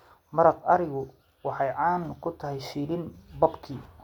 Maraq arigu waxay caan ku tahay shiilan barbecue.